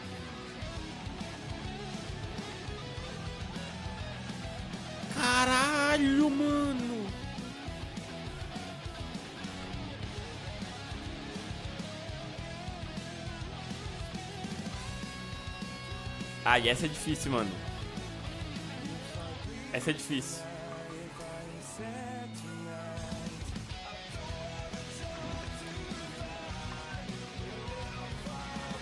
Caralho, mano! Ah, e essa é difícil, mano. Essa é difícil.